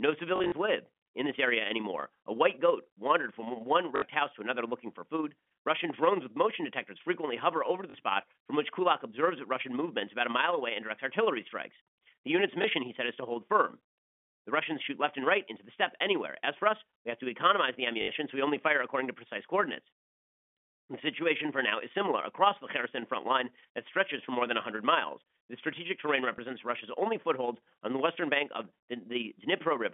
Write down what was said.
No civilians live in this area anymore. A white goat wandered from one wrecked house to another looking for food. Russian drones with motion detectors frequently hover over the spot from which Kulak observes Russian movements about a mile away and directs artillery strikes. The unit's mission, he said, is to hold firm. The Russians shoot left and right into the steppe anywhere. As for us, we have to economize the ammunition, so we only fire according to precise coordinates. The situation for now is similar across the Kherson front line that stretches for more than 100 miles. The strategic terrain represents Russia's only foothold on the western bank of the, the Dnipro River